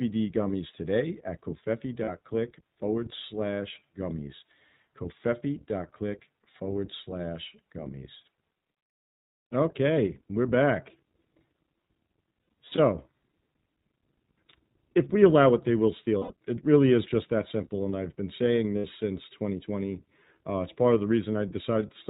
CBD gummies today at covfefe.click forward slash gummies. covfefe.click forward slash gummies. Okay, we're back. So, if we allow it, they will steal It really is just that simple. And I've been saying this since 2020. Uh, it's part of the reason I decided to